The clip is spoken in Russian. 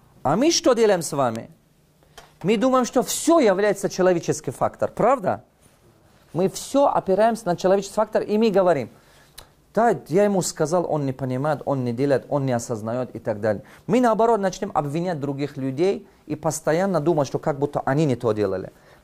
А мы что делаем с вами? Мы думаем, что все является человеческий фактор, правда? Мы все опираемся на человеческий фактор, и мы говорим – да, я ему сказал, он не понимает, он не делает, он не осознает и так далее. Мы наоборот начнем обвинять других людей и постоянно думать, что как будто они не то делали.